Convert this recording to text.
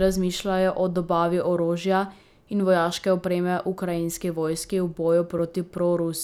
razmišljajo o dobavi orožja in vojaške opreme ukrajinski vojski v boju proti proruskim